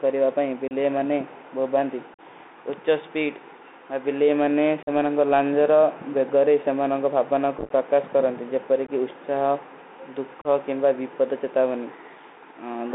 କରୀବାପାଇଂ, ଵିଲେ ମନେ ବୋବାଂଦୀ। ଉଚ୍ଛା ସ୍ପୀଡ, ଵିଲେ ମନେ ସେମନା କା ଲାଂଜରା, ବେଗରେ ସେମନା କା ଭାପନା କୋ ପ୍ରକାସ କରଂଦୀ, ଜେପରେକୀ ଉଚ୍ଛା। ଦୁଖା, କେଂବା ଵିପଦଚତା ଵନୀ।